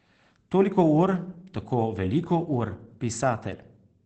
Toliko ur, tako veliko ur, pisatelj.